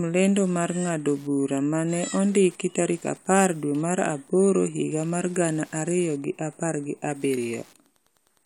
lendo mar ng’ado bura ma ne ondiki tarik apar dwe mar aboro higa mar gana ariyo gi apar gi abiriyo,